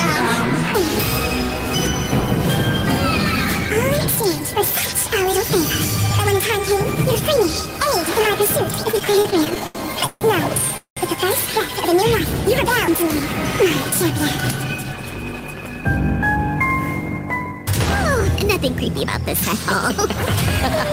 am? am. exchange a little favor. you aid in my pursuit equilibrium. But now, with the first breath of a new life, you rebelled to me, my champion. nothing creepy about this at all.